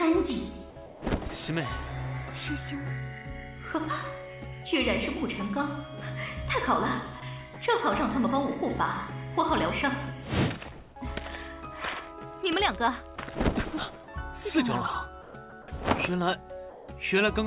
干净。师妹，师兄，可怕，居然是沐晨刚，太好了，正好让他们帮我护法，我好疗伤。你们两个，四长老，原来，原来刚